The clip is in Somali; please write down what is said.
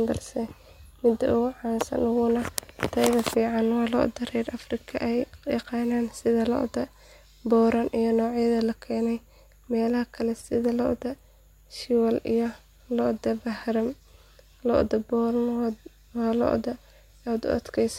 balse midka ugu caansan uguna tayada fiican waa lo’da reer afrika ay yaqaaniin sida lo’da boran iyo noocyada laga keenay meelaha kale sida lo’da sahiwal iyo lo’da brahman lo’da boran waa lo’ aad u adkaysi